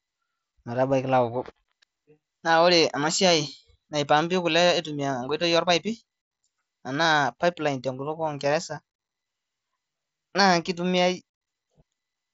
metabaiki ilaokok. Naa ore ena siai naipumpi kule aitumia enkoitoi oorpaipi enaa pipeline te nkutuk ornkereza naa kitumiai